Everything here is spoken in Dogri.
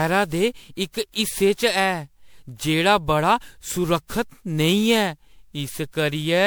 शैह्‌रै दे इक हिस्से च ऐ जेह्ड़ा बड़ा सुरक्खत नेईं ऐ इस करियै